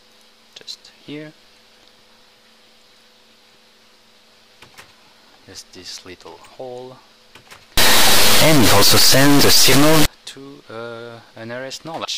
just here just this little hole and it also sends a signal to uh, an RS NOR latch